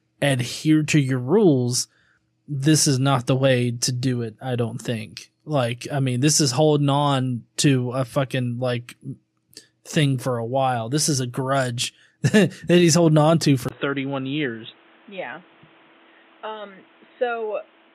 adhere to your rules, this is not the way to do it, I don't think. Like, I mean, this is holding on to a fucking like thing for a while. This is a grudge that he's holding on to for 31 years. Yeah. Um so